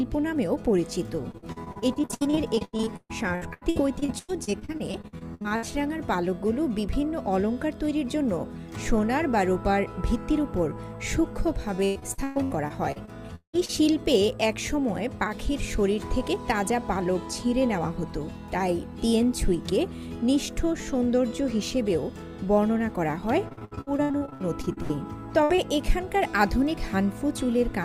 শিল্প নামেও পরিচিত এটি চীনের একটি সাংস্কৃতিক ঐতিহ্য যেখানে মাছরাঙার পালকগুলো বিভিন্ন অলঙ্কার তৈরির জন্য সোনার বা রূপার ভিত্তির উপর সূক্ষ্মভাবে স্থাপন করা হয় এই শিল্পে একসময় পাখির শরীর থেকে তাজা পালক ছিঁড়ে নেওয়া হতো তাই তিয়েন ছুইকে নিষ্ঠ সৌন্দর্য হিসেবেও বর্ণনা করা হয় পুরানো নথিতে তবে এখানকার আধুনিক হানফু চুলের